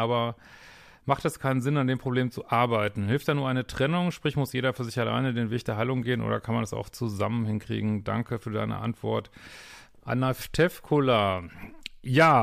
aber macht es keinen Sinn, an dem Problem zu arbeiten. Hilft da nur eine Trennung, sprich muss jeder für sich alleine den Weg der Heilung gehen oder kann man das auch zusammen hinkriegen? Danke für deine Antwort. Anna Anaftevkola. Ja,